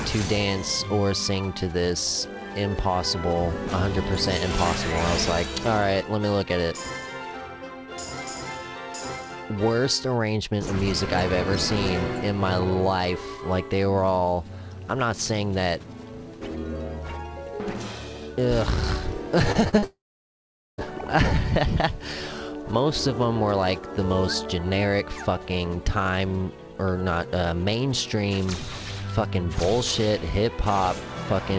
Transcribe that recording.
to dance or sing to this impossible, 100% impossible. I was like, alright, let me look at it. Worst arrangement of music I've ever seen in my life. Like, they were all... I'm not saying that... Ugh. Most of them were like the most generic fucking time, or not, uh, mainstream fucking bullshit hip hop, fucking